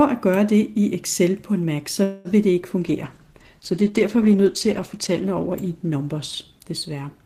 at gøre det i Excel på en Mac, så vil det ikke fungere. Så det er derfor, vi er nødt til at få tallene over i Numbers, desværre.